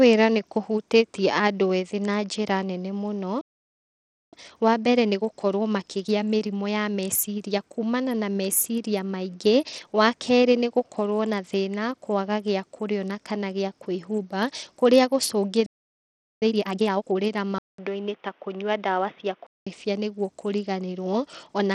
wĩra nĩkũhutĩtie andũ ethĩ na njĩra nene mũno, wa mbere nĩgũkorwo makĩgĩa mĩrimũ ya meciria, kumana na meciria maingĩ, wa kerĩ nĩ gũkorwo na thĩna kwaga gĩakũrĩa ona kana gĩa kwĩhumba, kũrĩa gũcũngĩrĩire aingĩ ao kũrĩra maũndũ-inĩ ta kũnyua ndawa cia kũrebia, nĩguo kũriganĩrwo, ona